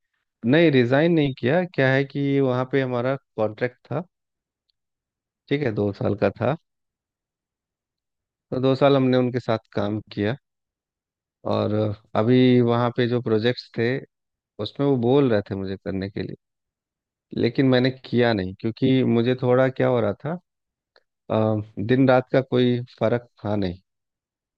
नहीं रिजाइन नहीं किया क्या है कि वहाँ पे हमारा कॉन्ट्रैक्ट था ठीक है दो साल का था तो दो साल हमने उनके साथ काम किया और अभी वहाँ पे जो प्रोजेक्ट्स थे उसमें वो बोल रहे थे मुझे करने के लिए लेकिन मैंने किया नहीं क्योंकि मुझे थोड़ा क्या हो रहा था अ, दिन रात का कोई फर्क था नहीं